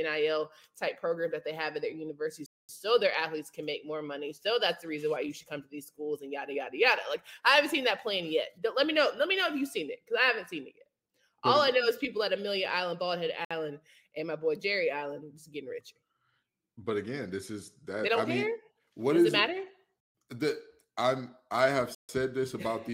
NIL type program that they have at their universities so their athletes can make more money. So that's the reason why you should come to these schools and yada, yada, yada. Like, I haven't seen that plan yet. Let me know. Let me know if you've seen it because I haven't seen it yet. All I know is people at Amelia Island, Bald Head Island, and my boy Jerry Island is getting richer. But again, this is that they don't I care. Mean, what does is, it matter? I'm I have said this about